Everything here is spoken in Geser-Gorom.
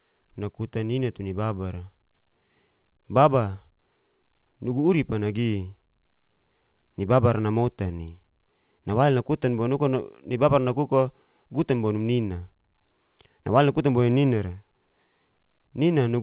nakutan nina tu ni baba'ra, baba nugu urip'a nagi, ni baba'ra namotan'i ni nababar nakuko gutan bo num nina, nawli kakutan bo ni ninara, nina nugu